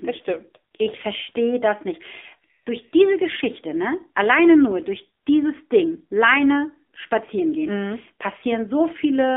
nicht. Das stimmt. Ich verstehe das nicht. Durch diese Geschichte, ne? Alleine nur durch dieses Ding, Leine spazieren gehen, mhm. passieren so viele,